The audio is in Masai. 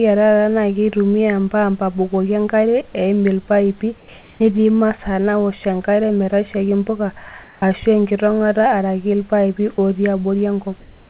e taata naa keitumiya empaamp aabukoki enkare eim ilpapipi netii masaa naawosh enkare metashaiki mpuka, aashu enkitong'ata araki ilpaipi otii abori enkop.